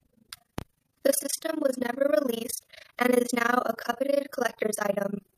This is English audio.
The system was never released, and is now a coveted collector's item.